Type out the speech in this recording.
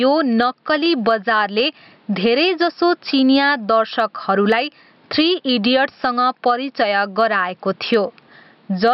यो नक्कली बजारले धेरैजसो चिनियाँ दर्शकहरूलाई थ्री इडियट्ससँग परिचय गराएको थियो,